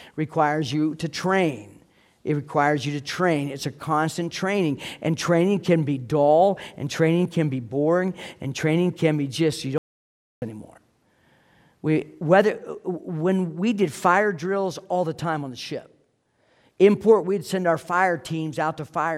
requires you to train. It requires you to train. It's a constant training. And training can be dull, and training can be boring, and training can be just, you don't anymore. We, whether, when we did fire drills all the time on the ship, import, we'd send our fire teams out to fire